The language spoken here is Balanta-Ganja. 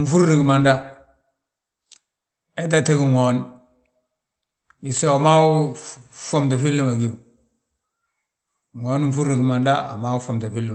gimanda, he tata gí ŋoon, biso wi maa wi ffomte filli ma gíw. Ŋoon nfúrri gimanda a wi maa wi ffomte filli